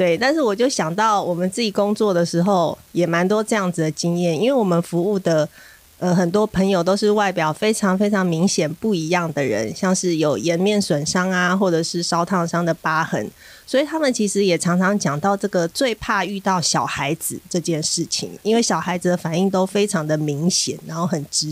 对，但是我就想到我们自己工作的时候也蛮多这样子的经验，因为我们服务的。呃，很多朋友都是外表非常非常明显不一样的人，像是有颜面损伤啊，或者是烧烫伤的疤痕，所以他们其实也常常讲到这个最怕遇到小孩子这件事情，因为小孩子的反应都非常的明显，然后很直